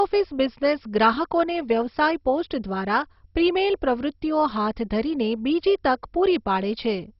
Business ગ્રાહકોને વ્યવસાય post દ્વારા પ્રીમેલ પ્રવૃતિઓ હાથ ધરીને બીજી તક પૂરી પાડે છે.